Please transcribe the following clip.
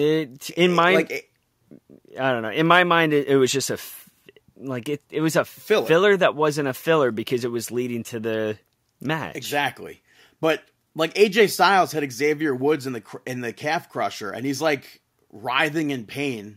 It, in it, my, like it, I don't know. In my mind, it, it was just a like it it was a filler. filler that wasn't a filler because it was leading to the match. Exactly. But like AJ Styles had Xavier Woods in the in the calf crusher and he's like writhing in pain.